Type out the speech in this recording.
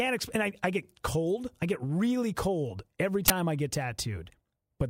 can't explain. I, I get cold. I get really cold every time I get tattooed. But